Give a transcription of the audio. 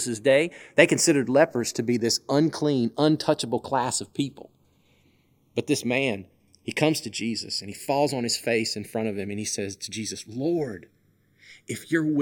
day, they considered lepers to be this unclean, untouchable class of people. But this man, he comes to Jesus and he falls on his face in front of him and he says to Jesus, Lord, if you're